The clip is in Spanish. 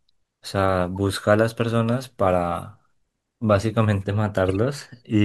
o sea, busca a las personas para básicamente matarlos